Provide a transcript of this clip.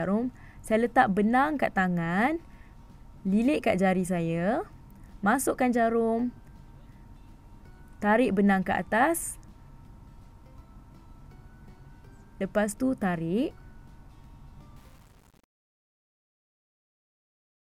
jarum. Saya letak benang kat tangan, lilit kat jari saya, masukkan jarum, tarik benang ke atas. Lepas tu tarik. Jom mula.